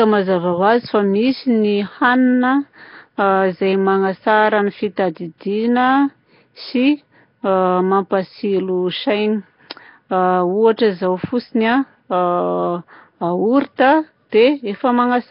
mazava ho azy fa misy ny hanina a izay manatsara ny fitadidiana sy a mampatsilo saina. A ohatra izao fotsiny a: a yaourt a dia efa manatsara